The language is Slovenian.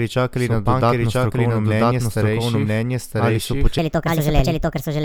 So pankerji čakali na dodatno strokovno mnenje starejših ali so počeli to, kar so želeli?